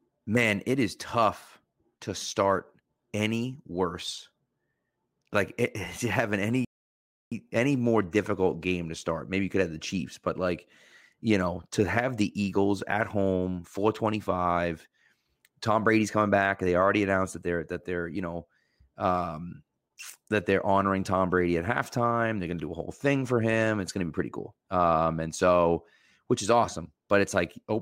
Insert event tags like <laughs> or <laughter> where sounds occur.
Man, it is tough to start any worse. Like it, eh, eh, <laughs> having any any more difficult game to start. Maybe you could have the Chiefs, but like you know, to have the Eagles at home, 425. Tom Brady's coming back. They already announced that they're that they're, you know, um, that they're honoring Tom Brady at halftime. They're gonna do a whole thing for him. It's gonna be pretty cool. Um, and so which is awesome. But it's like